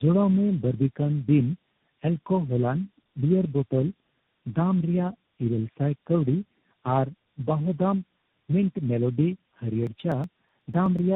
ᱡᱚᱲᱟᱣ ᱢᱮ ᱵᱟᱨᱵᱤᱠᱟᱱ ᱵᱤᱱ ᱮᱞᱠᱳᱦᱚᱞᱟᱱ ᱵᱤᱭᱟᱨ ᱵᱳᱛᱳᱞ ᱫᱟᱢ ᱨᱮᱭᱟᱜ ᱤᱨᱟᱹᱞ ᱥᱟᱭ ᱠᱟᱹᱣᱰᱤ ᱟᱨ ᱣᱟᱦᱫᱟᱢ ᱢᱤᱱᱴ ᱢᱮᱞᱳᱰᱤ ᱦᱟᱲᱭᱟᱹᱨ ᱪᱟ ᱫᱟᱢ ᱨᱮᱭᱟᱜ